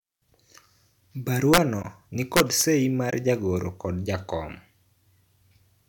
baruano nikod sei mar jagoro kod jakom